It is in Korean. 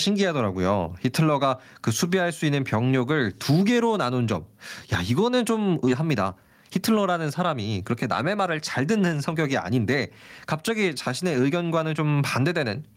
신기하더라고요. 히틀러가 그 수비할 수 있는 병력을 두 개로 나눈 점. 야 이거는 좀 합니다. 히틀러라는 사람이 그렇게 남의 말을 잘 듣는 성격이 아닌데 갑자기 자신의 의견과는 좀 반대되는